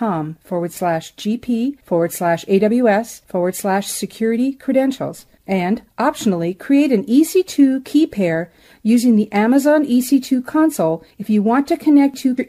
forward slash GP forward slash AWS forward slash security credentials. And optionally, create an EC2 key pair using the Amazon EC2 console if you want to connect to your